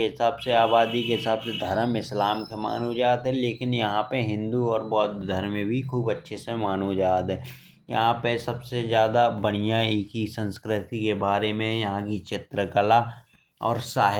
आबादी के हिसाब से धर्म इस्लाम के मानो जात है। लेकिन यहां पे हिंदू और बौध धर्म भी खूब अच्छे से मानो जात है। यहां पे सबसे ज्यादा बढिया इखी संस्कृति के बारे में। यहां पे चित्रकला और साहित्य